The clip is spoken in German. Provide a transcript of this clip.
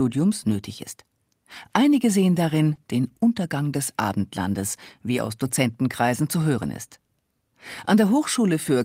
Hauptstudiums nötig ist. Einige sehen darin den Untergang des Abendlandes, wie aus Dozentenkreisen zu hören ist. An der Hochschule für